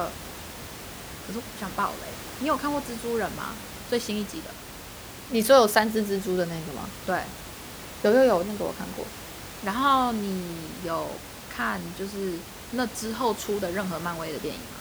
可是我不想爆雷。你有看过《蜘蛛人》吗？最新一集的？你说有三只蜘蛛的那个吗？对，有有有，那个我看过。然后你有？看就是那之后出的任何漫威的电影嘛，